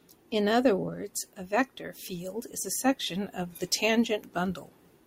In other words, a vector field is a section of the tangent bundle.